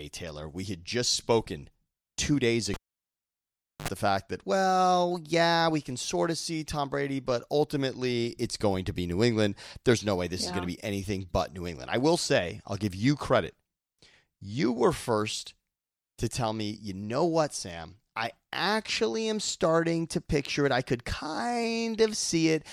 Taylor. We had just spoken two days the fact that, well, yeah, we can sort of see Tom Brady, but ultimately it's going to be New England. There's no way this yeah. is going to be anything but New England. I will say, I'll give you credit. You were first to tell me, you know what, Sam? I actually am starting to picture it. I could kind of see it.